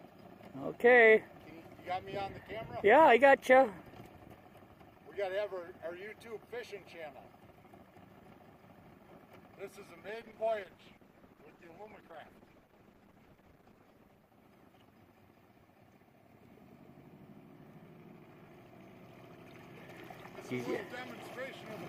Okay. You, got me on the camera? Yeah, I got you. We got to have our, our YouTube fishing channel. This is a maiden voyage with the Alumacraft. This is a little demonstration of the